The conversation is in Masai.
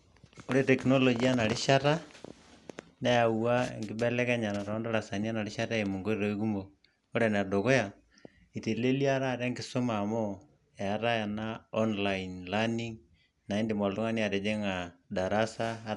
ore technology ena rishata neyawua enkibelekenyata toodarasani ena rishata too nkoitoi kumok. ore ene dukuya eiteleliaa taata enkisuma amu, eetae ta ena online learning naa iddim oltung'ani atijing'a darasa